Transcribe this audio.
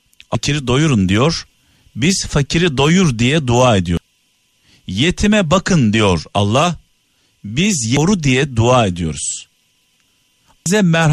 fakiri doyurun diyor. Biz fakiri doyur diye dua ediyoruz. Yetime bakın diyor Allah. Biz koru diye dua ediyoruz. Acize